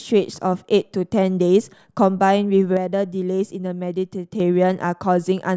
straits of eight to ten days combined with weather delays in the Mediterranean are causing